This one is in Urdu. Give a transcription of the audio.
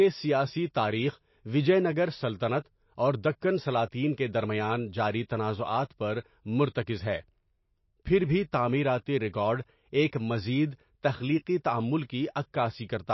سیاسی تاریخ وجے نگر سلطنت اور دکن سلاطین کے درمیان جاری تنازعات پر مرتکز ہے، پھر بھی تعمیراتی ریکارڈ ایک مزید تخلیقی تعامل کی عکاسی کرتا